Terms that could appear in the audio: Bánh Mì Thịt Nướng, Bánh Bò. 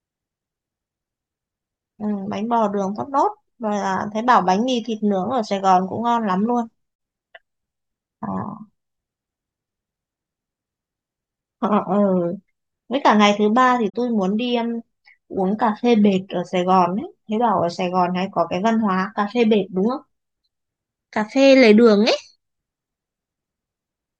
ừ, bánh bò đường thốt nốt và là thấy bảo bánh mì thịt nướng ở Sài Gòn cũng ngon lắm luôn Ờ, ờ, ờ. ừ. với cả ngày thứ ba thì tôi muốn đi um, uống cà phê bệt ở Sài Gòn ấy thấy bảo ở Sài Gòn hay có cái văn hóa cà phê bệt đúng không cà phê lề đường ấy